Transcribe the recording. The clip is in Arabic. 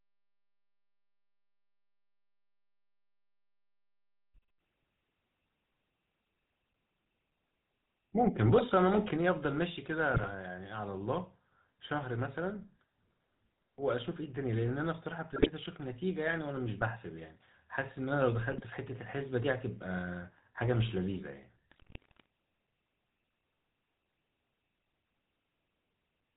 ممكن بص انا ممكن ايه افضل ماشي كده يعني على الله شهر مثلا واشوف ايه الدنيا لان انا بصراحه ابتديت اشوف نتيجه يعني وانا مش بحسب يعني حاسس ان انا لو دخلت في حته الحسبه دي هتبقى حاجه مش لذيذه يعني